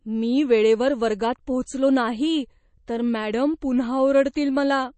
मी वेळेवर वर्गात पोहोचलो नाही तर मॅडम पुन्हा ओरडतील मला.